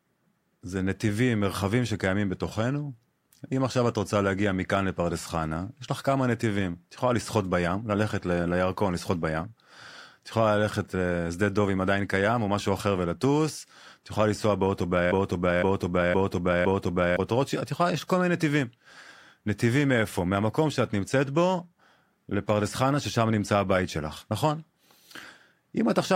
זה נתיבים, מרחבים שקיימים בתוכנו, אם עכשיו את רוצה להגיע מכאן לפרדס חנה, יש לך כמה נתיבים. את יכולה לשחות בים, ללכת ל- לירקון לשחות בים. את יכולה ללכת לשדה אה, דוב אם עדיין קיים או משהו אחר ולטוס. את יכולה לנסוע באוטו באיילון, שדרות רוטשילד, את יכולה, יש כל מיני נתיבים. נתיבים מאיפה? מהמקום שאת נמצאת בו לפרדס חנה ששם נמצא הבית שלך, נכון? אם את עכשיו